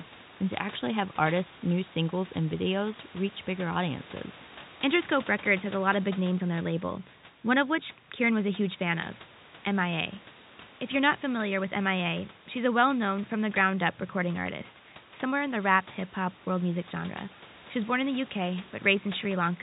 and to actually have artists' new singles and videos reach bigger audiences. Interscope Records has a lot of big names on their label, one of which Kiran was a huge fan of MIA. If you're not familiar with MIA, she's a well known, from the ground up recording artist, somewhere in the rap, hip hop, world music genre. She was born in the UK, but raised in Sri Lanka